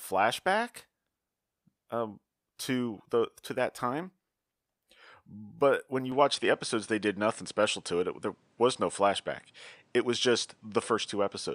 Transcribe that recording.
flashback um, to the to that time. But when you watch the episodes, they did nothing special to it. it there was no flashback. It was just the first two episodes.